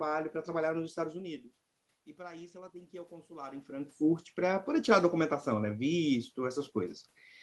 trabalho, para trabalhar nos Estados Unidos. E para isso ela tem que ir ao consulado em Frankfurt para poder tirar a documentação, né? Visto, essas coisas.